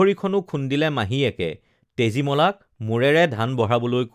বাওঁভৰিখনো খুন্দিলে মাহীয়েকে তেজীমলাক মূৰেৰে ধান বঢ়াবলৈ